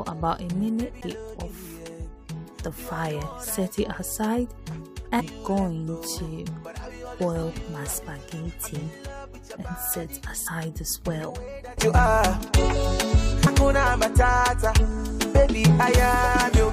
about a minute it off the fire. Set it aside going to boil my spaghetti and set aside as well. You are Matata, baby I am you.